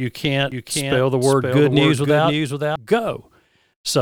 you can't spell the word good news without go.